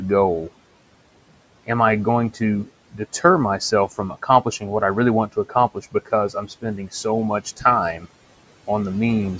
goal? Am I going to deter myself from accomplishing what I really want to accomplish because I'm spending so much time on the means